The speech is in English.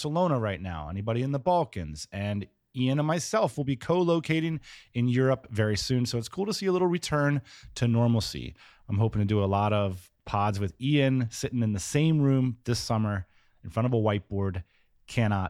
Barcelona right now? Anybody in the Balkans? And Ian and myself will be co locating in Europe very soon. So it's cool to see a little return to normalcy. I'm hoping to do a lot of pods with Ian sitting in the same room this summer in front of a whiteboard. Cannot